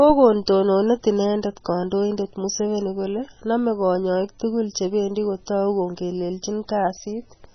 Kokon tononet inendent kandoindet museveni kole name kanyaik tugul chebendo kotau kongelelji kasiit